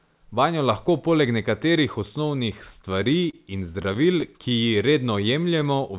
Vanjo lahko poleg nekaterih osnovnih stvari in zdravil, ki ji redno jemljemo,